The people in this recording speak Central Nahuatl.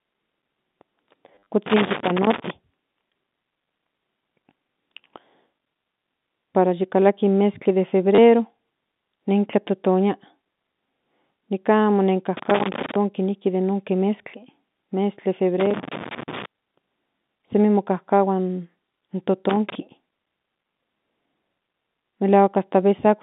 kuzhin yi panoti ñpara yikalaki in mezkli de febrero nen tletotonia nikan konankajkahua in totonki nijki den non ke mezkli mes de febrero semi mokajkahua in totonki melahak hasta aveces amo